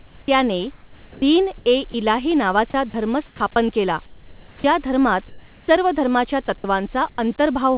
त्याने दिन ए इलाही नावाचा धर्म स्थापन केला ज्या धर्मात सर्व धर्माच्या तत्वांचा अंतर्भाव